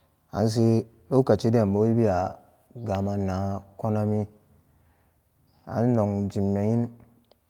an sai lokaci denbo ebewa gamanna komani annago jimme in